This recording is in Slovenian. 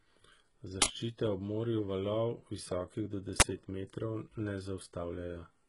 Zaščite ob morju valov, visokih do deset metrov, ne zaustavljajo.